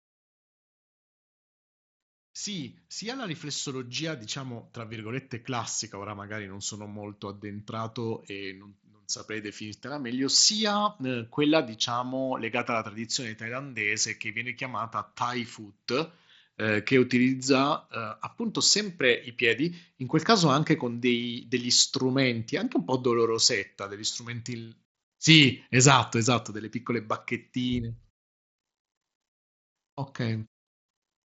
Sì, sia la riflessologia, diciamo, tra virgolette classica, ora magari non sono molto addentrato e non, non saprei definirtela meglio, sia eh, quella, diciamo, legata alla tradizione thailandese che viene chiamata Thai foot, eh, che utilizza eh, appunto sempre i piedi, in quel caso anche con dei- degli strumenti, anche un po' dolorosetta, degli strumenti... Sì, esatto, esatto, delle piccole bacchettine. Ok.